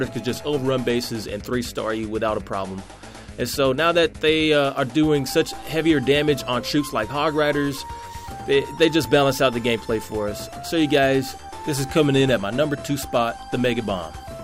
could just overrun bases and 3-star you without a problem. And so now that they uh, are doing such heavier damage on troops like Hog Riders, they, they just balance out the gameplay for us. So you guys, this is coming in at my number 2 spot, the Mega Bomb.